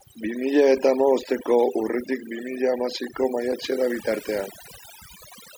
Bi mila eta hamabosteko urritik bi mila hamaseiko maiatzera bitartean.